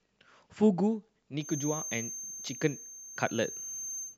Fugu Nikujaga and Chicken Cutlet